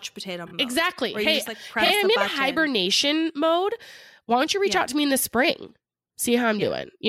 potato mode. Exactly. Hey, just, like, hey I'm in hibernation mode. Why don't you reach yeah. out to me in the spring? See how I'm doing. You